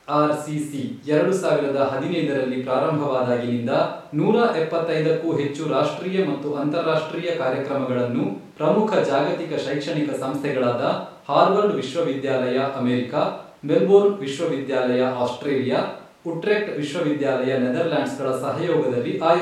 R C C ಎರಡು ಸಾವಿರದ ಹದಿನೈದರಲ್ಲಿ ಪ್ರಾರಂಭವಾದಾಗಿನಿಂದ, ನೂರಾ ಎಪ್ಪತ್ತೈದಕ್ಕೂ ಹೆಚ್ಚು ರಾಷ್ಟ್ರೀಯ ಮತ್ತು ಅಂತರರಾಷ್ಟ್ರೀಯ ಕಾರ್ಯಕ್ರಮಗಳನ್ನು ಪ್ರಮುಖ ಜಾಗತಿಕ ಶೈಕ್ಷಣಿಕ ಸಂಸ್ಥೆಗಳಾದ ಹಾರ್ವರ್ಡ್ ವಿಶ್ವವಿದ್ಯಾಲಯ ಅಮೆರಿಕಾ, ಮೆಲ್ಬೋರ್ನ್ ವಿಶ್ವವಿದ್ಯಾಲಯ ಆಸ್ಟ್ರೇಲಿಯಾ, ಉಟ್ರೆಕ್ಟ್ ವಿಶ್ವವಿದ್ಯಾಲಯ ನೆದರ್ಲ್ಯಾಂಡ್ಸ್ ಗಳ ಸಹಯೋಗದಲ್ಲಿ